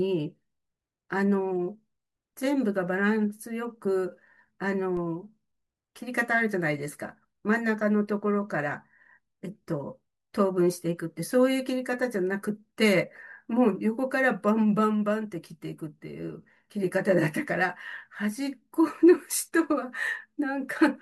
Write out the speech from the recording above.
に、あの、全部がバランスよく、あの、切り方あるじゃないですか。真ん中のところから、えっと、等分していくって、そういう切り方じゃなくって、もう横からバンバンバンって切っていくっていう切り方だったから、端っこの人は、なんか、